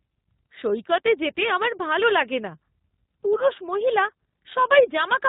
সৈকতে যেতে আমার ভালো লাগে না। পুরুষ মহিলা সবাই জামাকাপড়